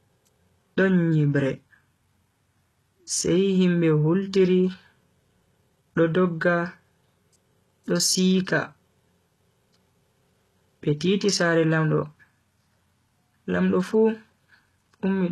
don nyibre sai himbe hultiri do dogga do siika be titi sare lamdo, lamdo fu ummi